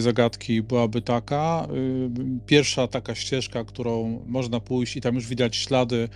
zagadki byłaby taka. Y, pierwsza taka ścieżka, którą można pójść, i tam już widać ślady